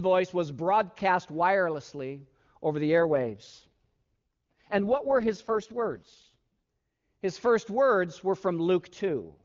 voice was broadcast wirelessly over the airwaves. And what were his first words? His first words were from Luke 2.